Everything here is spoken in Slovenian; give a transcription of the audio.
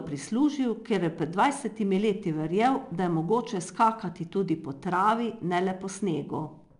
prislužil, ker je pred dvajsetimi leti verjel, da je mogoče skakati tudi po travi, ne le po snegu.